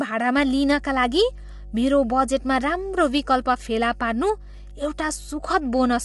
भाडामा लिनका लागि मेरो बजेटमा राम्रो विकल्प फेला पार्नु एउटा सुखद बोनस